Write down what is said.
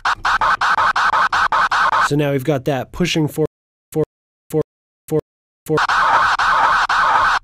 so now we've got that pushing forward